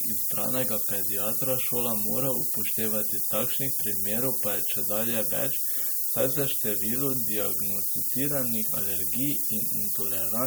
izbranega pediatra šola mora upoštevati, takih primerov pa je čedalje več, saj se število diagnosticiranih alergij in intoleranc